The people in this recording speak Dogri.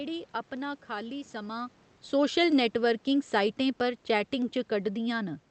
जेह्ड़ी अपना खाल्ली समां सोशल नेटवर्किंग साइटें पर चैटिंग च कड्डदियां न।